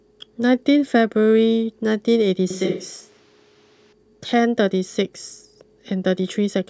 nineteen February nineteen eighty six ten thirty six and thirty three